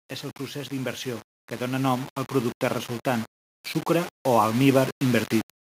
és el procés d'inversió, que dóna nom al producte resultant: sucre o almívar invertit.